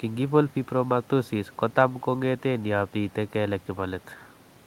gingival fibromatosis ko tam kong'eten ya bite kelek che po let.